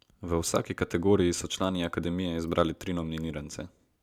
V vsaki kategoriji so člani Akademije izbrali tri nominirance.